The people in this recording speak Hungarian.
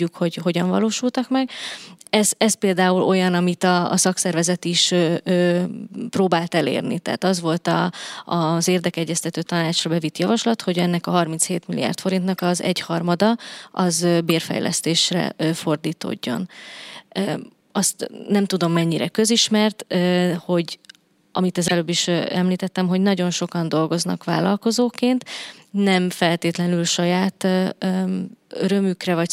hogy hogyan valósultak meg. Ez, ez például olyan, amit a, a szakszervezet is ö, ö, próbált elérni. Tehát az volt a, az érdekegyeztető tanácsra bevitt javaslat, hogy ennek a 37 milliárd forintnak az egyharmada az bérfejlesztés nyelvesre fordítódjon. Azt nem tudom mennyire közismert, hogy amit az előbb is említettem, hogy nagyon sokan dolgoznak vállalkozóként, nem feltétlenül saját örömükre vagy